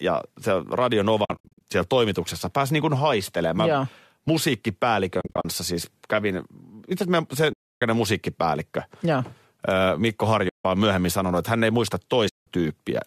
ja se Radio Novan siellä toimituksessa pääsi niin kuin haistelemaan. Mä musiikkipäällikön kanssa siis kävin, itse asiassa sen, aikainen musiikkipäällikkö. Ja. Mikko Harjunpaa on myöhemmin sanonut, että hän ei muista toista tyyppiä,